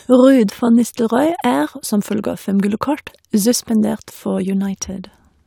Ruud van Nistelrooy er, som følge av fem gule kort, suspendert for United.